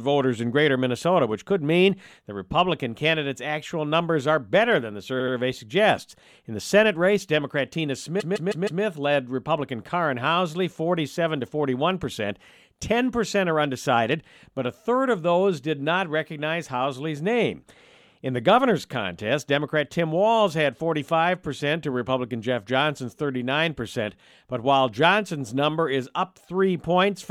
voters in greater Minnesota, which could mean the Republican candidates' actual numbers are better than the survey suggests. In the Senate race, Democrat Tina Smith led Republican Karin Housley 47 to 41 percent. 10% are undecided, but a third of those did not recognize Housley's name. In the governor's contest, Democrat Tim Walz had 45% to Republican Jeff Johnson's 39%. But while Johnson's number is up three points